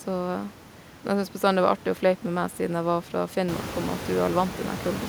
Så dem syns bestandig det var artig å fleipe med meg siden jeg var fra Finnmark, om at Du er vel vant til den her kulden.